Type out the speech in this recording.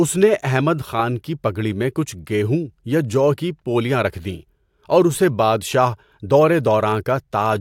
اس نے احمد خان کی پگڑی میں کچھ گیہوں یا جو کی پولیاں رکھ دیں اور اسے بادشاہ، دورِ دوراں کا تاج